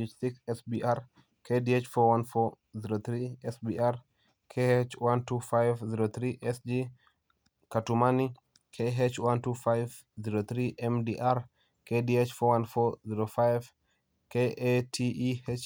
SBR, KDH414-03 SBR,KH125-03 SG Katumani, KH125-03 MDR, KDH414-05 ,